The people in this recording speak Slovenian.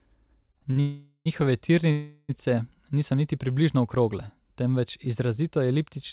Njihove tirnice niso niti približno okrogle, temveč izrazito eliptične,